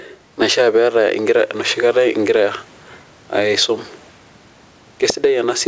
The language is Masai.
enoshikata aisum kesidai enasia